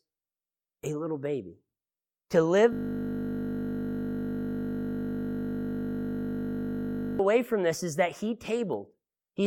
a little baby, to live away from this is that he tabled, he